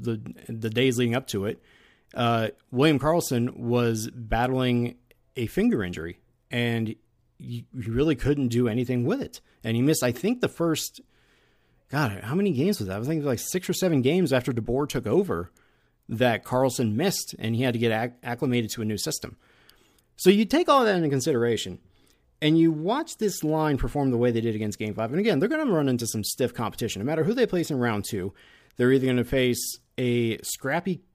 the the days leading up to it. Uh, William Karlsson was battling a finger injury, and he really couldn't do anything with it. And he missed, I think, the first. God, how many games was that? I think it was like six or seven games after DeBoer took over that Karlsson missed, and he had to get acc- acclimated to a new system. So you take all that into consideration and you watch this line perform the way they did against Game 5, and again, they're going to run into some stiff competition. No matter who they place in round two, they're either going to face a scrappy